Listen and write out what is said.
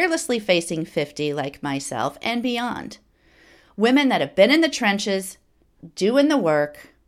fearlessly facing 50, like myself, and beyond. Women that have been in the trenches, doing the work,